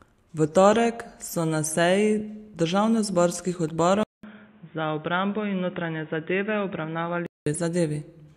V torek so na seji državnozborskih odborov za obrambo in notranje zadeve obravnavali dve zadevi.